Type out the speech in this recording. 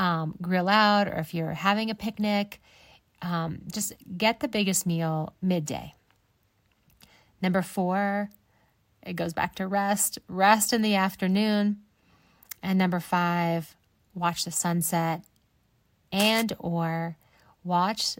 um, grill out, or if you're having a picnic, um, just get the biggest meal midday. Number four, it goes back to rest, rest in the afternoon. And number five, watch the sunset and or watch